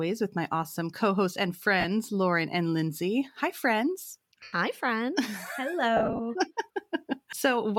with my awesome co hosts and friends, Lauren and Lindsay. Hi, friends. Hi, friends. Hello. so,